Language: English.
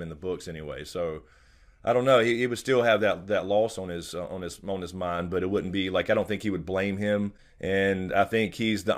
in the books anyway. So I don't know. He, he would still have that, that loss on his uh, on his on his mind, but it wouldn't be like I don't think he would blame him. And I think he's the